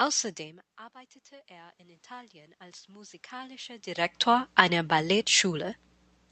Außerdem arbeitete er in Italien als musikalischer Direktor einer Ballettschule.